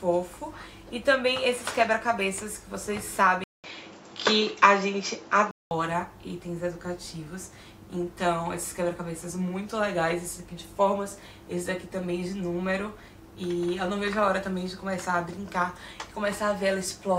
fofo. E também esses quebra-cabeças que vocês sabem que a gente adora itens educativos. Então, esses quebra-cabeças muito legais, esse aqui de formas, esse aqui também de número. E eu não vejo a hora também de começar a brincar, começar a ver ela